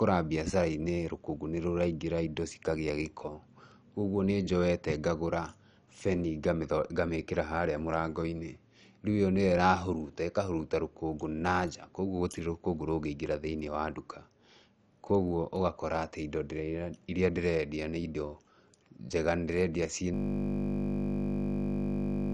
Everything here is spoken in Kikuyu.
ũgakora mbiacara-inĩ rũkũngũ nĩ rũraingĩra, indo cikagĩa gĩko. Koguo nĩ njoete ngagũra beni ngamĩkĩra harĩa mũrango-inĩ, rĩu ĩyo nĩyo ĩrahuruta, ĩkahuruta rũkũngũ na nja koguo gũtirĩ rũkũngũ rũngĩingĩra thĩinĩ wa nduka. Koguo ũgakora atĩ indo iria ndĩrendia nĩ indo njega, nĩndĩrendia ciĩna